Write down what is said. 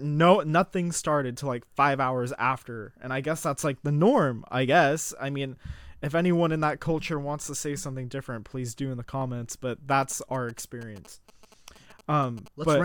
no nothing started till like five hours after and i guess that's like the norm i guess i mean if anyone in that culture wants to say something different please do in the comments but that's our experience um let's